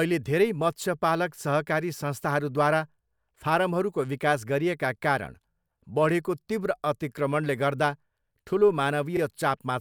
अहिले धेरै मत्स्यपालक सहकारी संस्थाहरूद्वारा फारमहरूको विकास गरिएका कारण बढेको तीव्र अतिक्रमणले गर्दा ठुलो मानवीय चापमा